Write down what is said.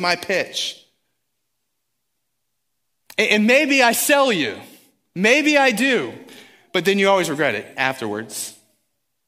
my pitch. And maybe I sell you, maybe I do, but then you always regret it afterwards.